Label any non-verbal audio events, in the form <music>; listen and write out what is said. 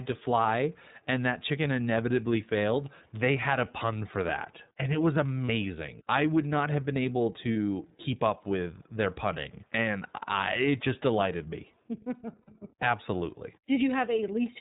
to fly and that chicken inevitably failed, they had a pun for that. And it was amazing. I would not have been able to keep up with their punning, and I, it just delighted me. <laughs> Absolutely. Did you have a least